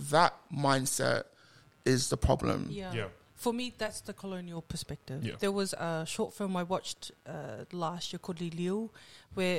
that mindset is the problem. Yeah. yeah for me, that's the colonial perspective. Yeah. There was a short film I watched uh, last year called Liliu," where